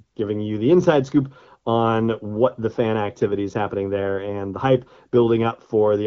giving you the inside scoop on what the fan activity is happening there and the hype building up for the